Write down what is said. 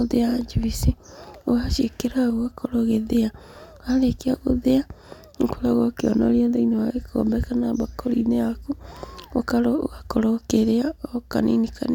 gũthĩa njuici, na waciĩkĩra hau ũgakorwo ũgĩthĩa, na warĩkia gũthĩa, nĩũkoragwo ũkĩonoria thĩinĩ wa gĩkombe kana mbakũri-inĩ yaku, ũgakorwo ũkĩrĩa o kanini